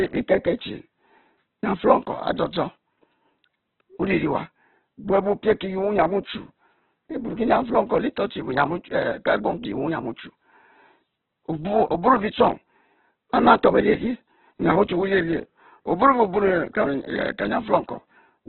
e kekel che nyiam felenkuo adzo dzo wuri'ri ewa, bue wu piel ki ye wunyiam wuchu, e burki nyiam felenkuo litoh che ehn ke raguom kiye wunyiam wuchu, o'bur o bitchong be’ nnanton belilie, wunyiam wuchu belielie oburi bu buro kenyia felenkuo